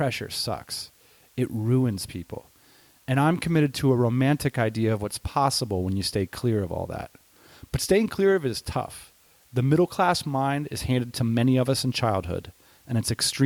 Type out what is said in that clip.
pressure sucks. It ruins people. And I'm committed to a romantic idea of what's possible when you stay clear of all that. But staying clear of it is tough. The middle class mind is handed to many of us in childhood, and it's extremely